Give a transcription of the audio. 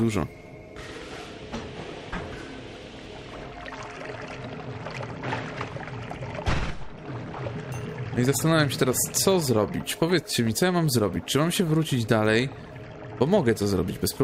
dużo. No i zastanawiam się teraz, co zrobić. Powiedzcie mi, co ja mam zrobić? Czy mam się wrócić dalej? Bo mogę to zrobić bez